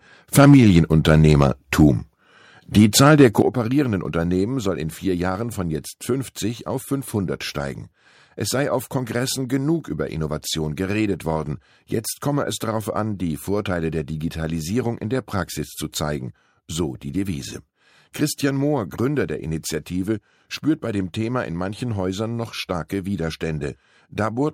Familienunternehmertum. Die Zahl der kooperierenden Unternehmen soll in vier Jahren von jetzt 50 auf 500 steigen. Es sei auf Kongressen genug über Innovation geredet worden. Jetzt komme es darauf an, die Vorteile der Digitalisierung in der Praxis zu zeigen, so die Devise. Christian Mohr, Gründer der Initiative, spürt bei dem Thema in manchen Häusern noch starke Widerstände. Da bohrt